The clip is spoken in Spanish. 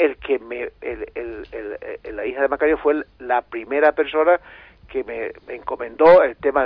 el que me. la hija de Macario fue la primera persona que me encomendó el tema